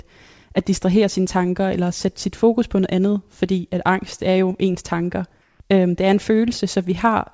at distrahere sine tanker, eller sætte sit fokus på noget andet, fordi at angst er jo ens tanker. Øhm, det er en følelse, så vi har